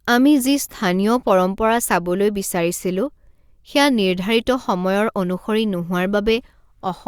আমি যি স্থানীয় পৰম্পৰা চাবলৈ বিচাৰিছিলো সেয়া নিৰ্ধাৰিত সময়ৰ অনুসৰি নোহোৱাৰ বাবে